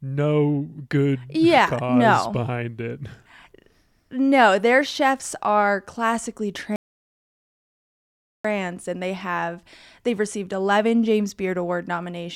no good yeah, cause no. behind it. No, their chefs are classically trained France, and they have they've received eleven James Beard Award nominations.